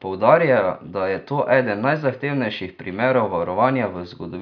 Poudarjajo, da je to eden najzahtevnejših primerov varovanja v zgodovini